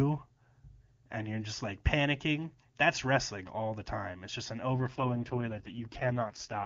And you're just like panicking. That's wrestling all the time. It's just an overflowing toilet that you cannot stop.